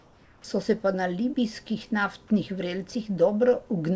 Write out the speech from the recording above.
So se pa na libijskih naftnih vrelcih dobro